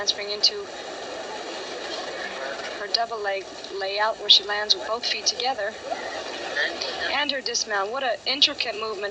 handspring into double leg layout where she lands with both feet together. And her dismount. What an intricate movements